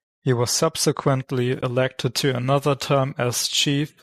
He was subsequently elected to another term as Chief